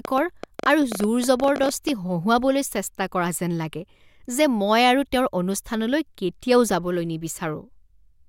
আৰু জোৰজবৰদস্তি হহোঁৱাবলৈ চেষ্টা কৰা যেন লাগে যে মই আৰু তেওঁৰ অনুষ্ঠানলৈ কেতিয়াও যাবলৈ নিবিচাৰোঁ।